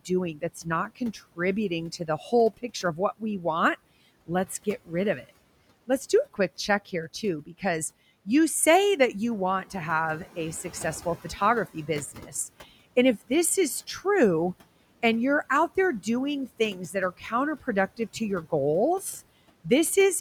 doing that's not contributing to the whole picture of what we want, let's get rid of it. Let's do a quick check here, too, because you say that you want to have a successful photography business. And if this is true, and you're out there doing things that are counterproductive to your goals, this is